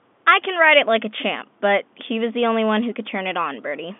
I can ride it like a champ, but he was the only one who could turn it on, Birdie.